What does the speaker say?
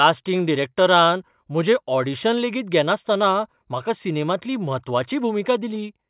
Casting डायरेक्टरान म्हजें audition लेगीत घेनासतना म्हाका सिनेमांतली म्हत्वाची भुमिका दिली.